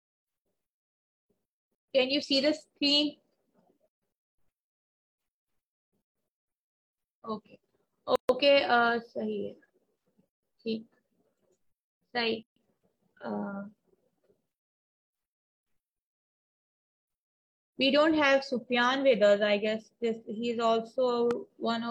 Can you see the screen? Okay. Okay, uh, सही है ठीक सही uh, we don't have Sufyan with us. I guess this he's also one